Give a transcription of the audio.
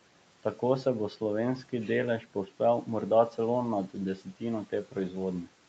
Tako se bo slovenski delež povzpel morda celo nad desetino te proizvodnje.